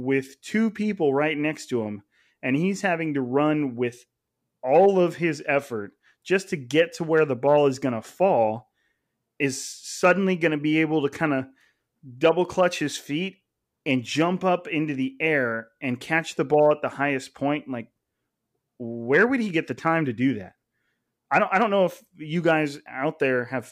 with two people right next to him, and he's having to run with all of his effort just to get to where the ball is going to fall, is suddenly going to be able to kind of double clutch his feet and jump up into the air and catch the ball at the highest point? Like, where would he get the time to do that? I don't I don't know if you guys out there have